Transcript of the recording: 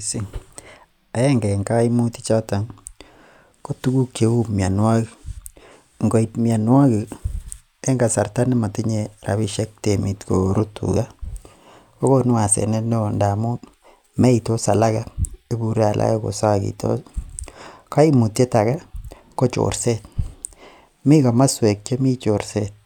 missing. Aenge en koimutik choton ko tuguk cheuu mionwokik, ingobit mianikik en kasarta nemotinye temik robinik kcheruten tuka kokonu asenet neoo missing ndamun meitos alake kobure alage kosagitos. Kaimutiet age ko chorset , mi komosuek chemi chorset